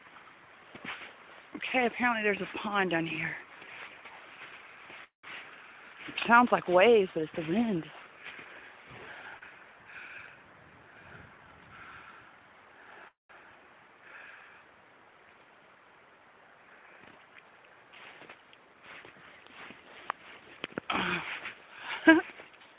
Okay, apparently there's a pond down here. It sounds like waves, but it's the wind.